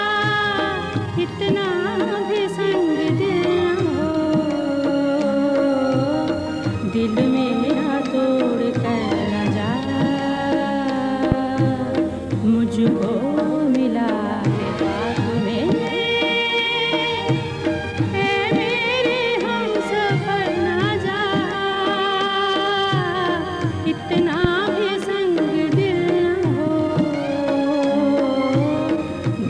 मुझको मिला है